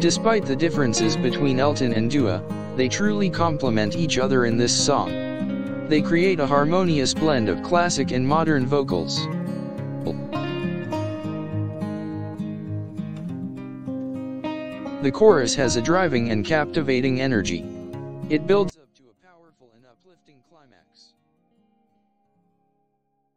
Despite the differences between Elton and Dua, they truly complement each other in this song. They create a harmonious blend of classic and modern vocals. The chorus has a driving and captivating energy it builds up to a powerful and uplifting climax.